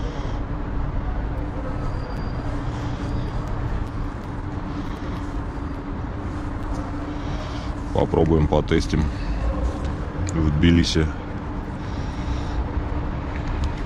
попробуем, потестим в Тбилиси